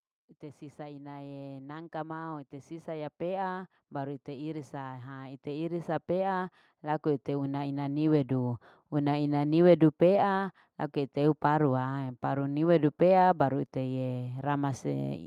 ute sisa inae nangka mau ite sisa ya pea baru ite irisa ite irisa pea laku ite una una niwedu una ina niwedu pea laku iteu paru wae paru ni weidu pea baru iteye ramase